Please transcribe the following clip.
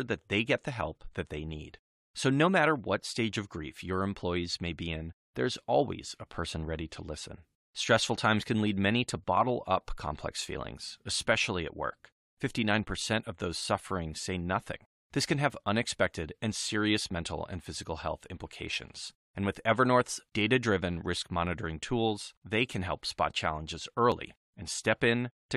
that they get the help that they need. So, no matter what stage of grief your employees may be in, there's always a person ready to listen. Stressful times can lead many to bottle up complex feelings, especially at work. 59% of those suffering say nothing. This can have unexpected and serious mental and physical health implications. And with Evernorth's data driven risk monitoring tools, they can help spot challenges early and step in to